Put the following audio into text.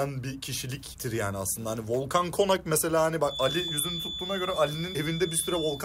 dönen bir kişiliktir yani aslında. Hani Volkan Konak mesela hani bak Ali yüzünü tuttuğuna göre Ali'nin evinde bir süre Volkan